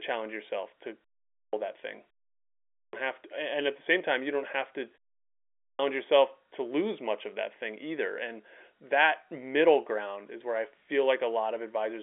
challenge yourself to double that thing. have to and at the same time you don't have to challenge yourself to lose much of that thing either. And that middle ground is where I feel like a lot of advisors